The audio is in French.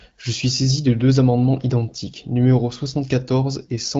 Je suis saisie de deux amendements identiques, numéros soixante-quatorze et cent